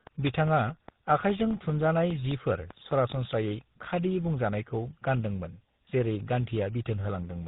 बिथाङा आखाइजों थुनजानाय जिफोर सरासनस्रायै खादि बुंजानायखौ गानदोंमोन जेरै गान्धीया बिथोन होलांदोंमोन।